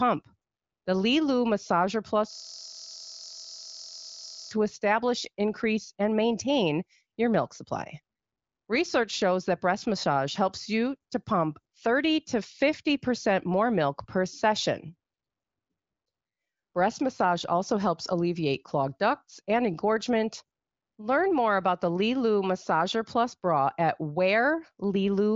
pump. The Lilu Massager Plus to establish, increase, and maintain your milk supply. Research shows that breast massage helps you to pump 30 to 50% more milk per session. Breast massage also helps alleviate clogged ducts and engorgement. Learn more about the Lilu Massager Plus bra at wearlilu.com.